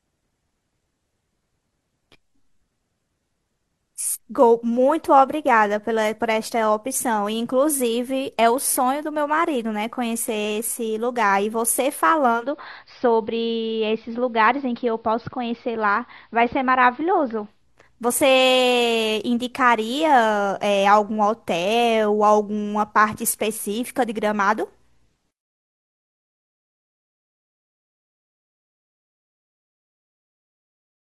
Go- Muito obrigada pela, por esta opção. E, Inclusive, é o sonho do meu marido, né? Conhecer esse lugar. E você falando sobre esses lugares em que eu posso conhecer lá, vai ser maravilhoso. Você indicaria, eh, algum hotel, alguma parte específica de Gramado?